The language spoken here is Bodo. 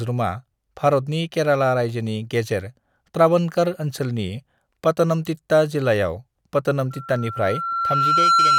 दैबाज्रुमा भारतनि केरेला रायजोनि गेजेर त्रावणकर ओनसोलनि पातनमतिट्टा जिल्लायाव पातनमतिट्टानिफ्राय 36